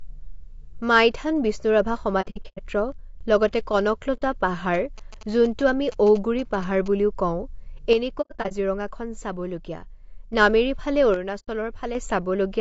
মাইথান বিষ্ণুৰাভা সমাধি ক্ষেত্ৰ লগতে কনকলতা পাহাৰ যোনটো আমি ঔগুৰি পাহাৰ বুলিও কওঁ এনেকুৱা কাজিৰঙাখন চাবলগীয়া নামেৰি ফালে অৰুণাচলৰ ফালে চাবলগীয়া